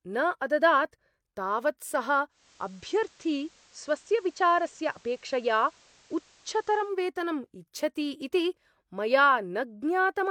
न अददात् तावत् सः अभ्यर्थी स्वस्य विचारस्य अपेक्षया उच्चतरं वेतनम् इच्छति इति मया न ज्ञातम्